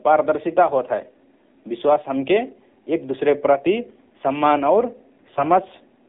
पारदर्शिता होत हए । विश्वास हमके एक दुसरेप्रति सम्मान और समझ